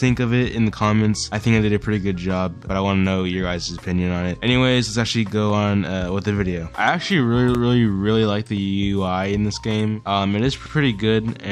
think of it in the comments. I think I did a pretty good job, but I want to know your guys' opinion on it. Anyways, let's actually go on uh, with the video. I actually really, really, really like the UI in this game. Um, it is pretty good,